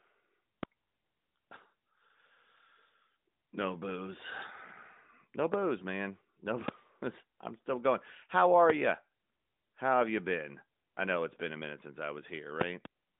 No booze. No booze, man. No booze. I'm still going. How are you? How have you been? I know it's been a minute since I was here, right?